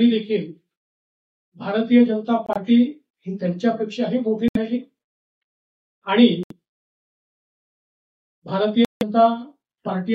तरी देखील भारतीय जनता पार्टी ही त्यांच्यापेक्षाही मोठी राहिली आणि भारतीय जनता पार्टी